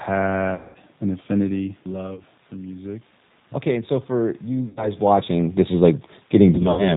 had an affinity, love for music. Okay, and so for you guys watching, this is like getting to know him.